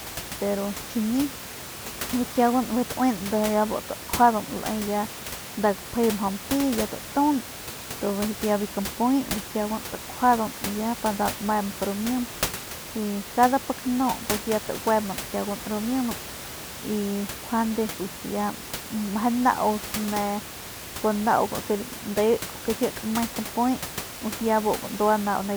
pero chiñi kiauguan bijiy taui ya bu takjuadan le ya nda gapje mjau mpi ya tatun y bijiy ke ya gampuy kiauguan takjuadan ya pa nda nmemp ru mimp y ya cada pik nu pus ya taguemban kiuguan ru minan y njuande ya meje nau ne meje nau ke landeuk kame kampuy ya meje nau bu bandua ne